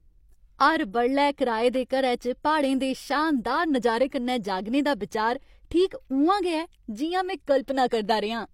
हर बडलै कराए दे घरै च प्हाड़ें दे शानदार नजारे कन्नै जागने दा बिचार ठीक उ'आं गै ऐ जि'यां में कल्पना करदा रेहा आं।